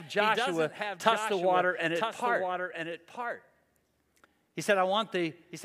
he doesn't have Joshua touch the water and it part. He said,